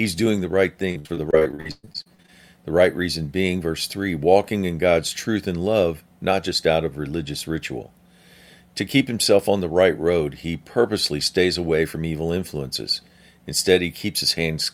he's doing the right things for the right reasons. The right reason being, verse 3, walking in God's truth and love, not just out of religious ritual. To keep himself on the right road, he purposely stays away from evil influences. Instead, he keeps his hands